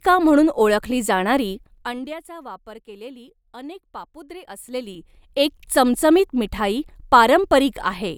म्हणून ओळखली जाणारी अंड्याचा वापर केलेली अनेक पापुद्रे असलेली एक चमचमीत मिठाई पारंपरिक आहे.